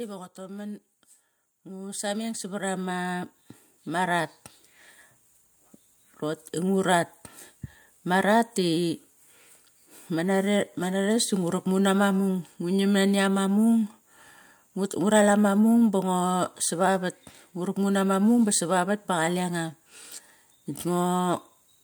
ngu sameng sadar ama ma rat ma rat di, ama nareras di ngu rumu nama mung. Ngu nam nani ama mung, ngu ral ama mung ba ngo savavat. Ngu rukmu nama mung basa vat ba qalenga.